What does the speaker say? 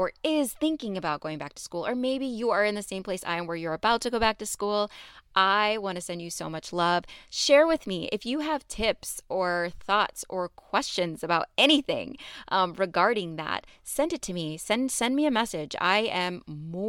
or is thinking about going back to school, or maybe you are in the same place I am where you're about to go back to school. I want to send you so much love. Share with me if you have tips or thoughts or questions about anything um, regarding that. Send it to me. Send send me a message. I am more